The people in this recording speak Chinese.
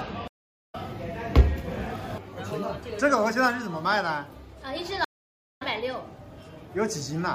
是有，还有，还有，还有，还有，还有，还有，还有，还有，还有，有，还有，还有，还